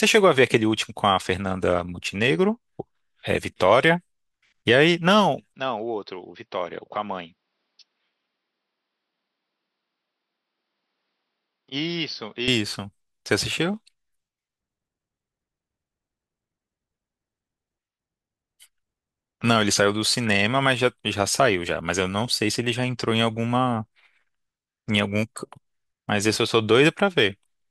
chegou a ver aquele último com a Fernanda Montenegro, é, Vitória? E aí, não, não, o outro, o Vitória, o com a mãe. Isso, isso. Você assistiu? Não, ele saiu do cinema, mas já, já saiu já. Mas eu não sei se ele já entrou em alguma, em algum. c- Mas esse eu sou doido pra ver.